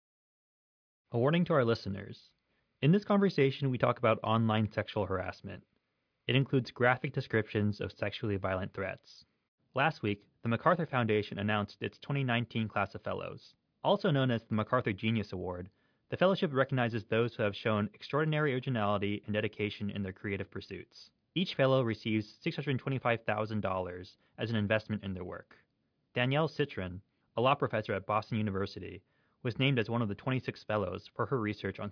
A warning to our listeners. In this conversation, we talk about online sexual harassment. It includes graphic descriptions of sexually violent threats. Last week, the MacArthur Foundation announced its 2019 class of fellows. Also known as the MacArthur Genius Award, the fellowship recognizes those who have shown extraordinary originality and dedication in their creative pursuits. Each fellow receives $625,000 as an investment in their work. Danielle Citron, a law professor at Boston University, was named as one of the 26 fellows for her research on